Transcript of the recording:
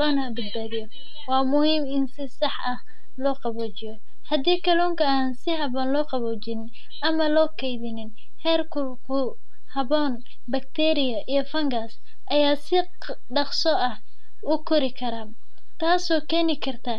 lana badbaadiyo, waa muhiim in si sax ah loo qaboojiyo. Haddii kalluunka aan si habboon loo qaboojin ama loo keydin heerkul ku habboon, bakteeriyo iyo fangas ayaa si dhaqso ah u kori kara, taasoo keeni karta